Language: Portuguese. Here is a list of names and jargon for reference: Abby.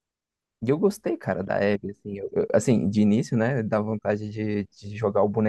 E eu gostei, cara, da Abby, assim, eu- eu- assim, de início, né, dá vontade de, de jogar o